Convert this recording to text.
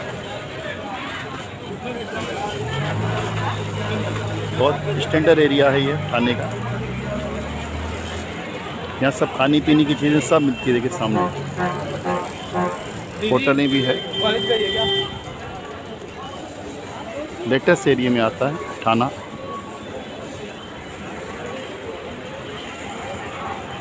बहुत standard area है ये खाने का यहाँ सब खाने पीने की चीज़ें सब मिलती है देखिए सामने हाँ, हाँ। होटलें भी है लेटेस्ट एरिया में आता है थाना